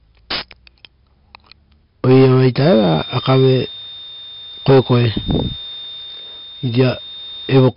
oira iva ita akave koekoe, iria evo